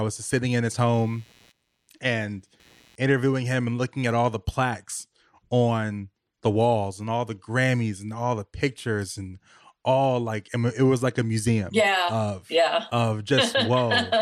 was sitting in his home and interviewing him and looking at all the plaques on the walls and all the Grammys and all the pictures and all like it was like a museum. Yeah. Of yeah. Of just whoa.